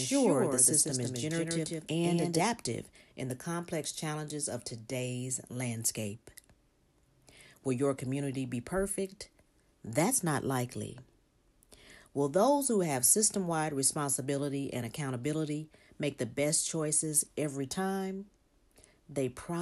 ensure the system is generative and adaptive in the complex challenges of today's landscape. Will your community be perfect? That's not likely. Will those who have system wide responsibility and accountability make the best choices every time? They probably